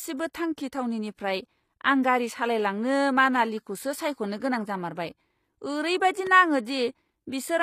थांखि थावनिनिफ्राय आं गारि सालायलांनो मानालीखौसो सायख'नो गोनां जामारबाय! ओरैबायदि नाङो दि बिसोर